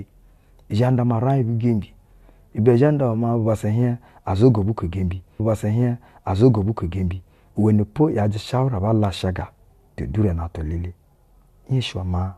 i zhɛ nda maa uraiŋ bu gembi, ibɛ zhɛ nda iwɛ maa bubassa hieŋ aza gobuko gembi o. iwɛnɛ po ‘yajɛ ushawura aba lashaga te dure na atwa elele. Nhesnshi iwɛ maa,